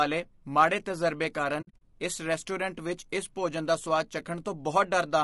ਵਾਲੇ ਮਾੜੇ ਤਜਰਬੇ ਕਾਰਨ ਇਸ ਰੈਸਟੋਰੈਂਟ ਵਿੱਚ ਇਸ ਭੋਜਨ ਦਾ ਸੁਆਦ ਚੱਖਣ ਤੋਂ ਬਹੁਤ ਡਰਦਾ